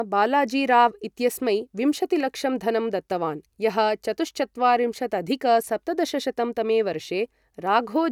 बालाजीराव इत्यस्मै विंशतिलक्षं धनं दत्तवान्, यः चतुश्चत्वारिंशदधिक सप्तदशशतं तमे वर्षे राघोजीम्